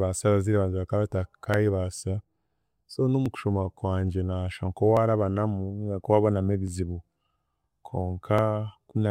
abaziire bangye baka batakaayebaasa so n'omukushoma kwangye nashwa nk'owarabanamu ninga nk'owabonamu ebizibu konka